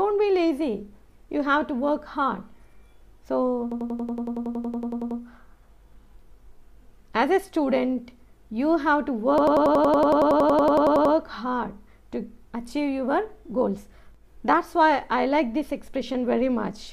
don't be lazy. You have to work hard. So as a student, you have to work hard to achieve your goals. That's why I like this expression very much.